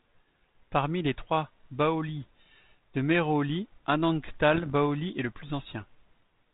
Parmi les trois bâolis de Mehrauli, Anangtal Baoli est le plus ancien.